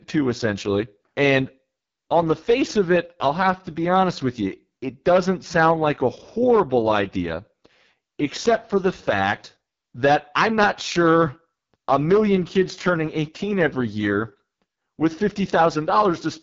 too, essentially. And on the face of it, I'll have to be honest with you, it doesn't sound like a horrible idea, except for the fact that I'm not sure a million kids turning 18 every year with $50,000 to